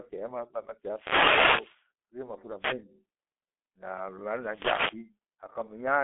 bhakaya mafura mengi na njati bhakamywa